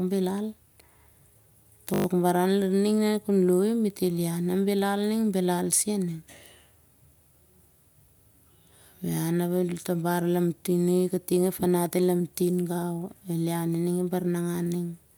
belal. tok baran lar ning kon lou i met el iani na belal, belal sen ning. ihan ap el tabar alamtin uh, kating ep fanat el lamtin gau el ian i ning ep baranangan ning.